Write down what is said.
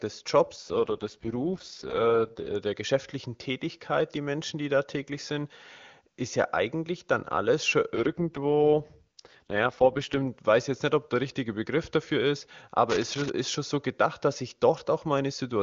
des Jobs oder des Berufs, äh, der, der, geschäftlichen Tätigkeit, die Menschen, die da täglich sind ist ja eigentlich dann alles schon irgendwo, naja, vorbestimmt, weiß jetzt nicht, ob der richtige Begriff dafür ist, aber es ist, ist schon so gedacht, dass ich dort auch meine